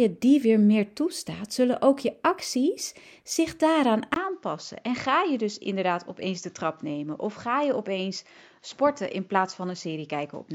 die weer meer toestaat, zullen ook je acties zich daaraan aanpassen. En ga je dus inderdaad opeens de trap nemen of ga je opeens sporten in plaats van een serie kijken op